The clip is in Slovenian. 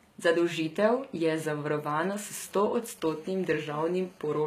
Zadolžitev je zavarovana s stoodstotnim državnim